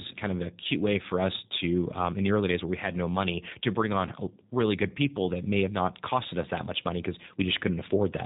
kind of a cute way for us to, um, in the early days where we had no money, to bring on really good people that may have not costed us that much money because we just couldn't afford that